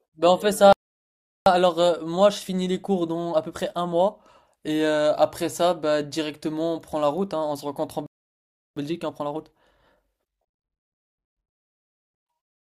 Ben on fait ça. Alors, euh, moi, je finis les cours dans à peu près un mois. Et euh, après ça, bah, directement, on prend la route. hein. On se rencontre en Belgique et on prend la route.